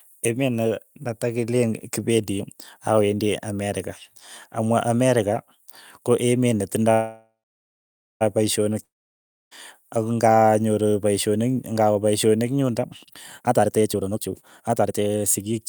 Emenet ne na takilen kipendi awendi amerika, amu amerika ko emet ne tindoi paishonik ako ng'anyoru paishonik, ng'awe pasihonik ing yundok ataretee choronokchuk, ataretee sikiik